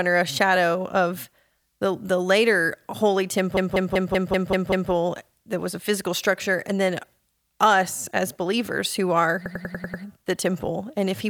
a shadow of the the later holy temple that was a physical structure and then us as believers who are the temple. And if he